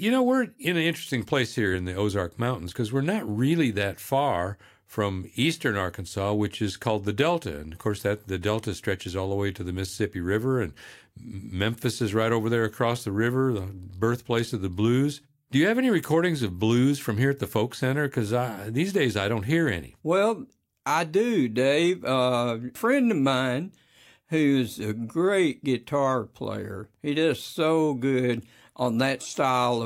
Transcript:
know, we're in an interesting place here in the Ozark Mountains because we're not really that far from eastern Arkansas, which is called the Delta. And of course, that the Delta stretches all the way to the Mississippi River, and Memphis is right over there across the river, the birthplace of the blues. Do you have any recordings of blues from here at the Folk Center? Because these days I don't hear any. Well, I do, Dave. a uh, friend of mine who's a great guitar player, he does so good on that style